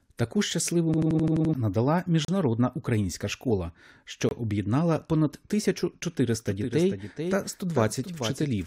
Таку щасливу надала міжнародна українська школа, що об'єднала понад 1400 дітей та 120 вчителів.